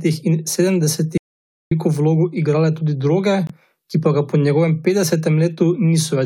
in sedemdesetih veliko vlogo igrale tudi droge, ki pa ga po njegovem petdesetem letu niso